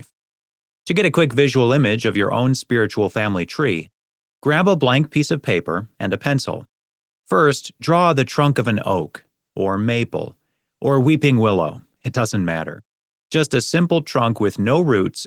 To get a quick visual image of your own spiritual family tree, grab a blank piece of paper and a pencil. First, draw the trunk of an oak, or maple, or weeping willow, it doesn't matter. Just a simple trunk with no roots